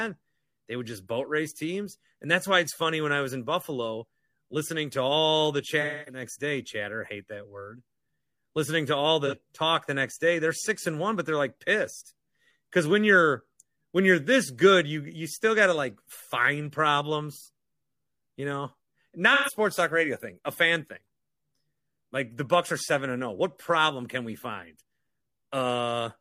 They would just boat race teams. And that's why it's funny when I was in Buffalo listening to all the chatter next day. Chatter, hate that word. Listening to all the talk the next day, they're six and one, but they're like pissed. Because when you're when you're this good, you you still gotta like find problems, you know. Not sports talk radio thing, a fan thing. Like the Bucks are seven and zero. Oh. What problem can we find? uh